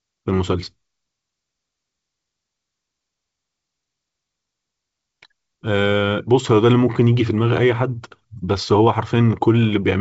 في المسلسل أه بص هو ده اللي ممكن يجي في دماغ اي حد بس هو حرفيا كل اللي